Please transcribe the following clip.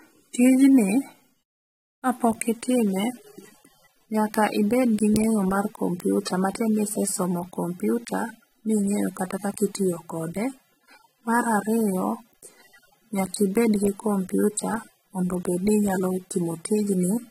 Tijni kapok itime nyaka ibedgi ng'eyo mar kompiuta matiende ni isesomo kompiuta ming'eyo kata kaka itiyo kode. Mar ariyo, nyakibedgi kompiuta mondo obed ni inyalo timo tijni.